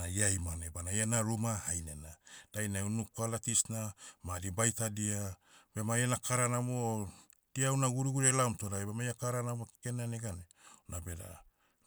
ia imanai bana iana ruma hainena. Dainai unu qualities na, madi baitadia. Bema iena kara namo, dia una guriguri elaom toda bema ia kara namo keken na neganai, unabeda,